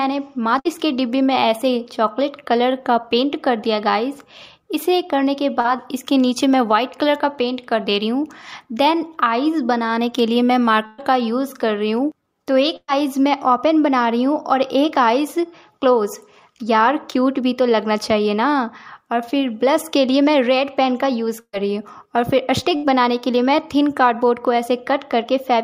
मैंने माचिस के डिब्बे में ऐसे चॉकलेट कलर का पेंट कर दिया गाइस इसे करने के बाद इसके नीचे मैं वाइट कलर का पेंट कर दे रही हूँ देन आइज़ बनाने के लिए मैं मार्कर का यूज़ कर रही हूँ तो एक आइज़ मैं ओपन बना रही हूँ और एक आइज़ क्लोज़ यार क्यूट भी तो लगना चाहिए ना और फिर ब्लश के लिए मैं रेड पेन का यूज़ कर रही हूँ और फिर स्टिक बनाने के लिए मैं थिन कार्डबोर्ड को ऐसे कट करके